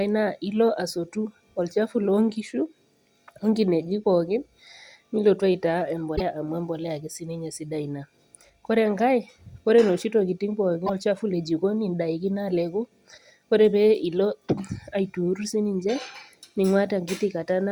naa ilo asotu olchafu lonkishu onkinejik pookin nilotu aitaa empoleya amu empoleya ake sininye sidai ina kore enkae kore inoshi tokiting pookin olchafu le jikoni indaiki naleku ore pee ilo aiturur sininche ning'ua tenkiti kata